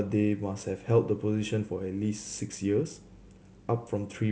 but they must have held the position for at least six years up from three